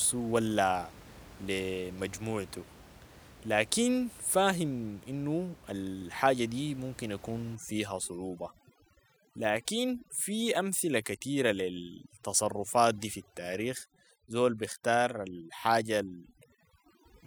ولا لي مجموعته، لكن فاهم إنو الحاجة دي ممكن يكون فيها صعوبة، لكن في أمثلة كتيرة للتصرفات دي في التاريخ، زول بيختار الحاجة